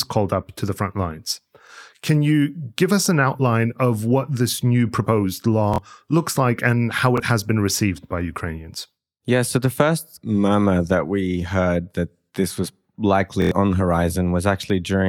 called up to the front lines. Can you give us an outline of what this new proposed law looks like and how it has been received by Ukrainians? Yeah, so the first murmur that we heard that this was likely on horizon was actually during